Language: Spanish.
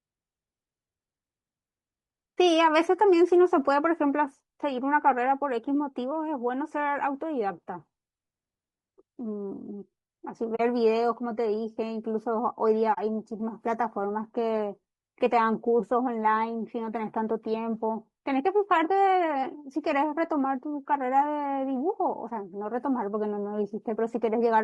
sí, a veces también si no se puede, por ejemplo, as- seguir una carrera por X motivo, es bueno ser autodidacta. mm, así ver videos, como te dije, incluso hoy día hay muchísimas plataformas que, que te dan cursos online si no tenés tanto tiempo. Tenés que fijarte si querés retomar tu carrera de dibujo, o sea, no retomar porque no, no lo hiciste, pero si querés llegar